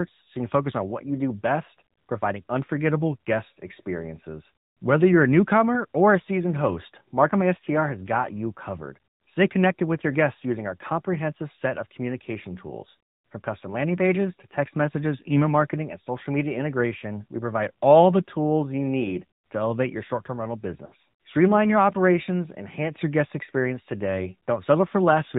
so you can focus on what you do best, providing unforgettable guest experiences. Whether you're a newcomer or a seasoned host, Market My STR has got you covered. Stay connected with your guests using our comprehensive set of communication tools. From custom landing pages to text messages, email marketing, and social media integration, we provide all the tools you need to elevate your short term rental business. Hmm. Streamline your operations, enhance your guest experience today. Don't settle for less we